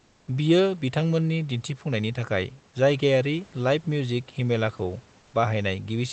बेयो बिथांमोननि दिन्थिफुंनायनि थाखाय जायगायारि लाइभ मिउजिक हिमेलाखौ बाहायनाय